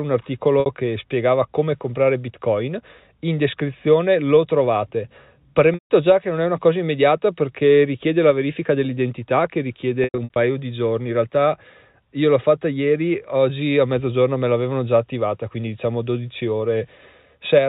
un articolo che spiegava come comprare bitcoin. In descrizione lo trovate Premetto già che non è una cosa immediata perché richiede la verifica dell'identità che richiede un paio di giorni. In realtà io l'ho fatta ieri, oggi a mezzogiorno me l'avevano già attivata, quindi diciamo 12 ore